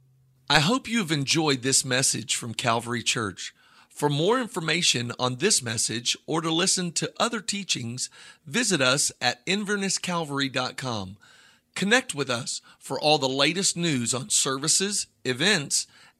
I hope you've enjoyed this message from Calvary Church. For more information on this message or to listen to other teachings, visit us at InvernessCalvary.com. Connect with us for all the latest news on services, events,